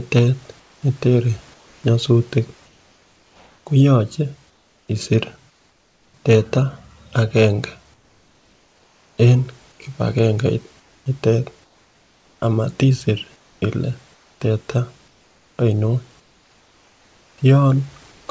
nitet nitere nyosutik koyoche isir teta agenge en kipagengeit nitet amatisir ile teta oinon siyon